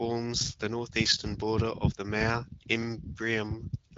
forms the northeastern border of the Mare Imbrium